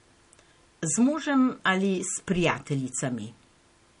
Z možem ali s prijateljicami.